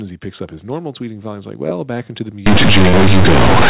as he picks up his normal tweeting volume, like, well, back into the mute jail you go.